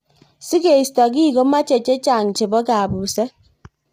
Sikeisto kii komeche chechang cehbo kabuset.